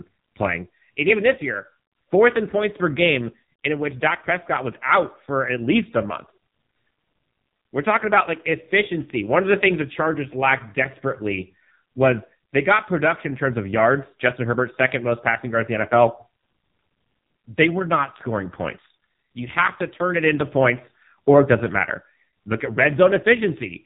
playing. And even this year, fourth in points per game, in which Dak Prescott was out for at least a month. We're talking about like efficiency. One of the things the Chargers lacked desperately was they got production in terms of yards. Justin Herbert, second most passing yards in the NFL. They were not scoring points. You have to turn it into points or it doesn't matter. Look at red zone efficiency.